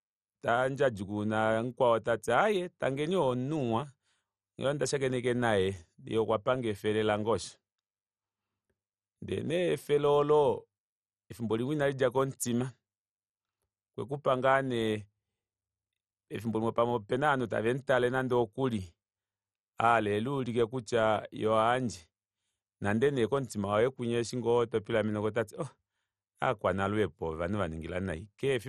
Otandjadjukununa mukwao tati aaye tangeni oo oomunhu muwa onghela onda shakena ashike naye yee okwapange efele lange oosho ndee nee efele olo efimbo limwe inalidja komutima okwekupa ngoo nee efimbo limwe pamwe opena ovanhu tavamutale nande okuli ahala eluulike kutya yee ohayandje ashike komutima waye kunya eshi ngoo topilameneko yee otati ohh ovakwanaluhepo ovanhu vaningila nai keshe efimbo